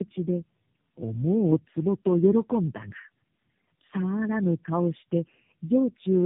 内で思うつぼと喜んだがさあらぬ顔して城中